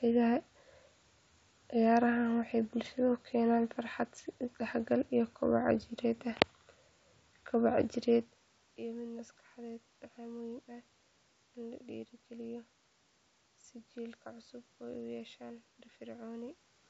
ciidaha ciyaarahan waxay bulshada u keenaan farxad isdhexgal iyo koboc jireed iyo mid maskaxeed waxaana muhiim ah in la dhiirrigeliyo si jiilka cusub ay u yeeshaan firfircooni